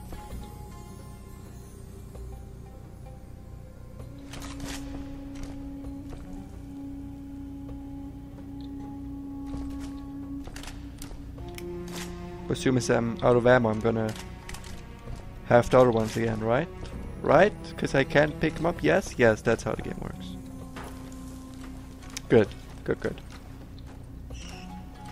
as soon as I'm out of ammo, I'm gonna have the other ones again, right? Right? Because I can't pick them up? Yes? Yes, that's how the game works. Good. Good, good.